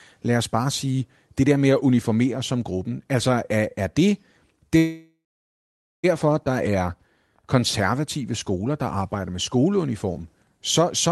lad os bare sige, det der med at uniformere som gruppen? Altså er, er det derfor, der er konservative skoler, der arbejder med skoleuniform, så, så